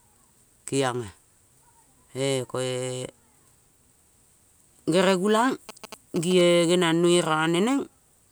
geiong ea. Ee ko ee kere gulang ngi ngenangnoi rone neng,